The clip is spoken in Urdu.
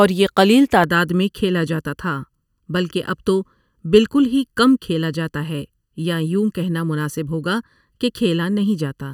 اور یہ قلیل تعداد میں کھیلا جاتا تھا بلکہ اب تو بالکل ہی کم کھیلا جاتا ہے یا یوں کہنا مناسب ہوگا کہ کھیلا نہیں جاتا ۔